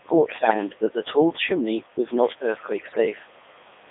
report found that the tall chimney was not earthquake-safe.